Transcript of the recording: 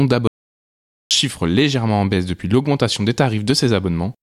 d'abonnements chiffre légèrement en baisse depuis l'augmentation des tarifs de ses abonnements,